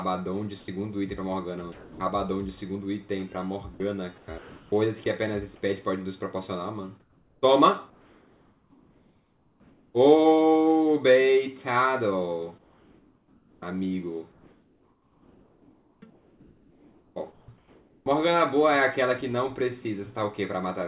rabadão de segundo item pra Morgana, mano? rabadão de segundo item pra Morgana, cara. Coisas que apenas esse pet pode nos proporcionar, mano. Toma! Ô, oh, beitado! Amigo. Morgana boa é aquela que não precisa tá o quê pra matar